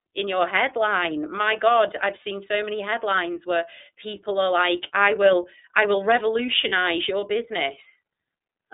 in your headline my god i've seen so many headlines where people are like i will i will revolutionize your business